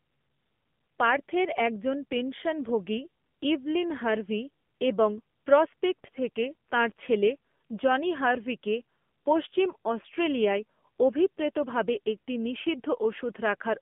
পার্থের একজন পেনশনভোগী Evelyn Harvey, এবং প্রসপেক্ট থেকে তাঁর ছেলে জনি হারভিকে পশ্চিম অস্ট্রেলিয়ায়, অভিপ্রেতভাবে একটি নিষিদ্ধ ওষুধ রাখার